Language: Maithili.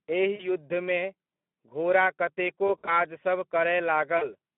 एहि युद्धमे, घोड़ा कतेको काजसब करय लागल।